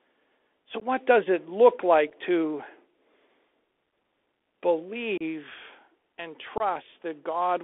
So, what does it look like to believe and trust that God